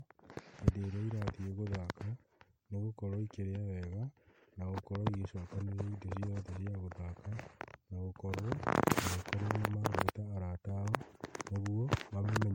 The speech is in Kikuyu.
hĩndĩ ĩrĩa irathiĩ gũthaka nĩ gũkorwo ikĩrĩa wega na gũkorwo igĩcokanĩrĩria indo ciothe cia gũthaka na gũkorwo nĩ magwĩta arata ao nĩguo mamamenyithie